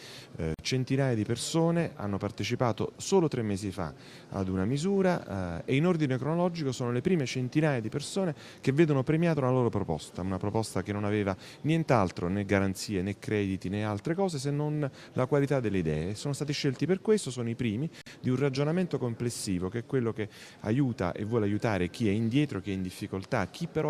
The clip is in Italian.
eh, centinaia di persone hanno partecipato solo tre mesi fa ad una misura eh, e in ordine cronologico sono le prime centinaia di persone che vedono premiato la loro proposta, una proposta proposta che non aveva nient'altro né garanzie né crediti né altre cose se non la qualità delle idee. Sono stati scelti per questo, sono i primi di un ragionamento complessivo che è quello che aiuta e vuole aiutare chi è indietro, chi è in difficoltà, chi però